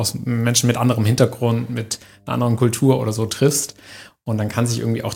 aus Menschen mit anderem Hintergrund, mit einer anderen Kultur oder so triffst. Und dann kann sich irgendwie auch